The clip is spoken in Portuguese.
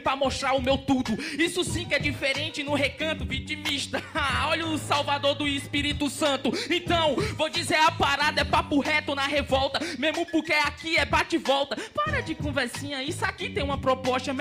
pra mostrar o meu tudo. Isso sim que é diferente no recanto vitimista. Olha o Salvador governador do Espírito Santo. Então, vou dizer a parada, é papo reto na revolta. Mesmo porque aqui é bate-volta. Para de conversinha, isso aqui tem uma proposta.